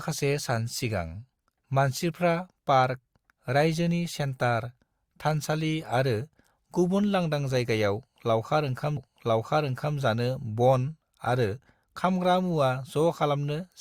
माखासे सान सिगां, मानसिफ्रा पार्क, राइजोनि सेन्टार, थानसालि आरो गुबुन लांदां जायगायाव लावखार ओंखाम जानो बन आरो खामग्रा मुवा ज' खालामनो